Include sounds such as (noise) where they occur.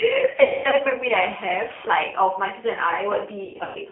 (noise) and then another memory that I have like of my sister and I would be okay